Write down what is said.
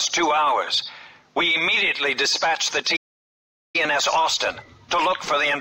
two hours. We immediately dispatched the TNS Austin to look for the